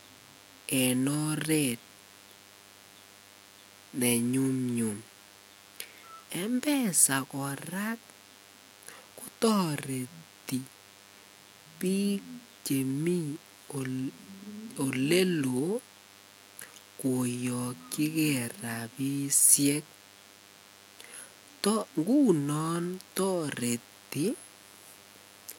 en oreet ne nyumnyum, mpesa kora kotoreti biik chemii oleloo koyokyike rabishek, ngunon toreti